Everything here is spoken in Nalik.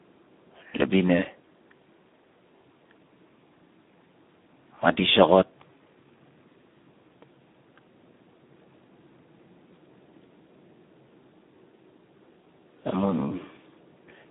la bina madi zoxot amun